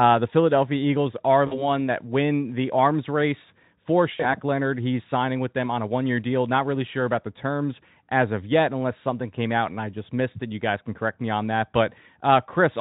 Uh, the Philadelphia Eagles are the one that win the arms race for Shaq Leonard. He's signing with them on a one year deal. Not really sure about the terms as of yet, unless something came out and I just missed it. You guys can correct me on that. But uh, Chris,